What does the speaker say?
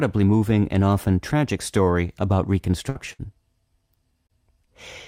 moving and often tragic story about Reconstruction.